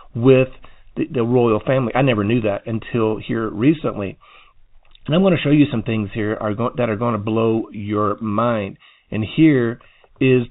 with the, the royal family. I never knew that until here recently. And I'm going to show you some things here are go- that are going to blow your mind. And here is